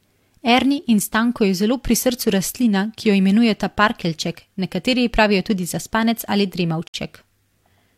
Erni in Stanku je zelo pri srcu rastlina, ki jo imenujeta parkeljček, nekateri ji pravijo tudi zaspanec ali dremavček.